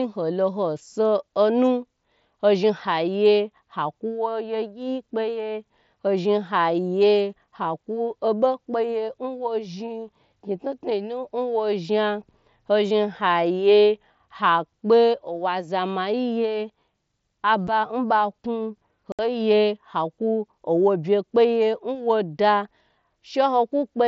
holo oso onu ho zhi haye haku wo ye gyiyi kpeyi ho zhn haye haku obo kpeye owo zhn kni knu knu yi nu nwo zha ho zhn haye hakpe owaza mayi ye aba nbak hoyi haku owo be kpeyi obye mwoda she hoku